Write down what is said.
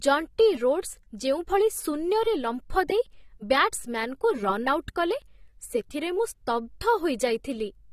Jonty Rhodes ଯେଉଁଭଳି ଶୂନ୍ୟରେ ଲମ୍ଫ ଦେଇ ବ୍ୟାଟ୍ସମ୍ୟାନ୍‌ଙ୍କୁ ରନ୍ ଆଉଟ୍ କଲେ, ସେଥିରେ ମୁଁ ସ୍ତବ୍ଧ ହୋଇଯାଇଥିଲି।